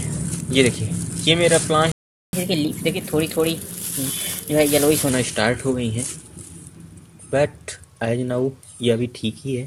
ये देखिए ये मेरा प्लांट देखिए लीफ देखिए थोड़ी थोड़ी जो है येलोइश होना स्टार्ट हो गई है बट एज नाउ ये अभी ठीक ही है